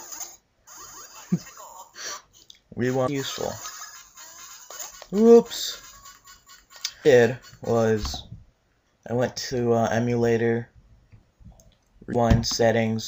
Rewinds useful. Oops. did was I went to uh, emulator, rewind settings,